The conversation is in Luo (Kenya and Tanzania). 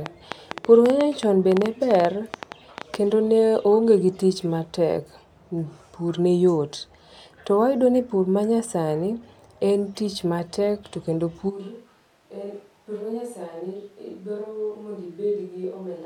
, pur ma nyachon be ne ber kendo ne ohonge gi tich matek pur neyot to wayudo ni pur manyasani en tich matek to kendo pur manyasani dwaroni inego ibed gi omenda